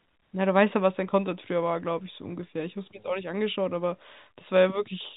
na, du weißt ja, was sein Content früher war, glaube ich, so ungefähr. Ich habe es mir jetzt auch nicht angeschaut, aber das war ja wirklich